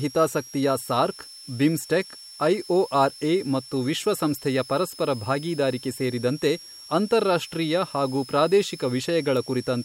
ಹಿತಾಸಕ್ತಿಯ SAARC, BIMSTEC, IOR A ಮತ್ತು ವಿಶ್ವಸಂಸ್ಥೆಯ ಪರಸ್ಪರ ಭಾಗಿದಾರಿಕೆ ಸೇರಿದಂತೆ ಅಂತಾರಾಷ್ಟ್ರೀಯ ಹಾಗೂ ಪ್ರಾದೇಶಿಕ ವಿಷಯಗಳ ಕುರಿತಂತೆ